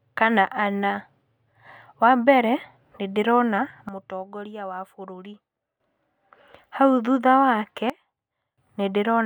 kana ana, wa mbere nĩ ndĩrona mũtongoria wa bũrũri, hau thutha wake, nĩ ndĩrona